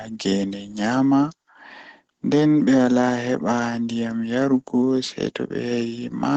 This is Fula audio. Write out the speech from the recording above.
gene nyama. Nden ɓe wala heɓa ndiyam yargu se to ɓe yahi